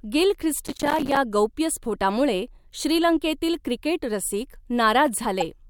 गिलख्रिस्टच्या या गौप्यस्फोटामुळे श्रीलंकेतील क्रिकेट रसिक नाराज झाले.